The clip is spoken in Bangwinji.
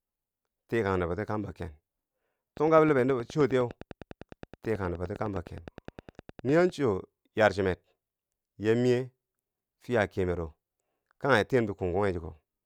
tikang nuboti kambo ken. tungka bilibeu nubo chootiyeu, tiikan nubo ti kambo ken, nii an choo yarchumer yaa miye fiya kiyemero kanghe tiyen bikunkunghe chiko